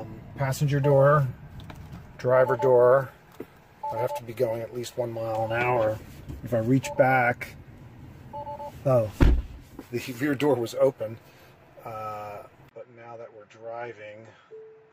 passenger door, driver door, I have to be going at least one mile an hour. If I reach back, oh, the rear door was open. Uh, but now that we're driving,